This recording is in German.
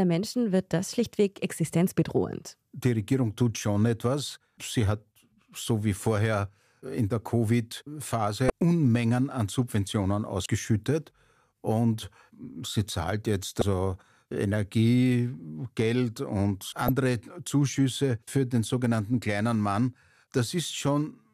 Menschen wird das schlichtweg existenzbedrohend. Die Regierung tut schon etwas. Sie hat, so wie vorher in der Covid-Phase, Unmengen an Subventionen ausgeschüttet. Und sie zahlt jetzt also Energie, Geld und andere Zuschüsse für den sogenannten kleinen Mann. Das ist schon